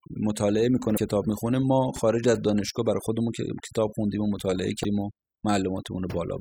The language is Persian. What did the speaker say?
مطالعه میکنه کتاب میخونه ما خارج از دانشگاه برای خودمون کتاب خوندیم و مطالعه کردیم و معلوماتمون رو بالا